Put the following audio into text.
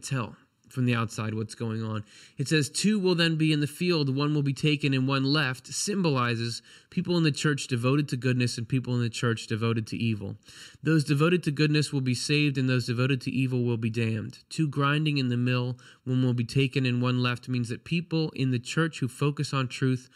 tell from the outside what's going on. It says, Two will then be in the field, one will be taken, and one left, symbolizes people in the church devoted to goodness and people in the church devoted to evil. Those devoted to goodness will be saved, and those devoted to evil will be damned. Two grinding in the mill, one will be taken, and one left means that people in the church who focus on truth